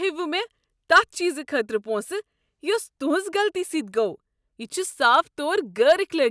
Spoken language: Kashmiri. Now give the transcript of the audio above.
ہیٚیو مےٚ تتھہ چیزٕ خٲطرٕ پونٛسہٕ یس تہنٛز غلطی سۭتۍ گوٚو۔ یہ چھ صاف طور غیر اخلٲقی۔